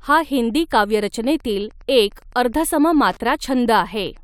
हा हिंदी काव्यरचनेतील एक अर्धसम मात्राछंद आहे.